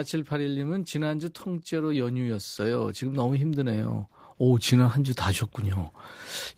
4781님은 지난주 통째로 연휴였어요. 지금 너무 힘드네요. 오, 지난 한 주 다셨군요.